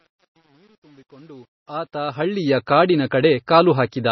ಕಣ್ಣಲ್ಲಿ ನೀರು ತುಂಬಿಕೊಂಡು, ಆತ ಹಳ್ಳಿಯ ಕಾಡಿನ ಕಡೆ ಕಾಲು ಹಾಕಿದ.